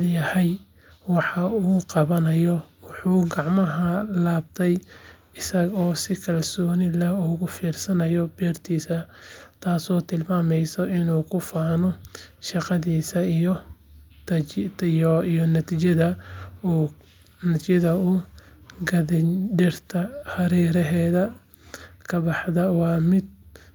jecelyahay, wuxuu gacmaha labte isaga oo si kalsoni ugu fanaya, waa miid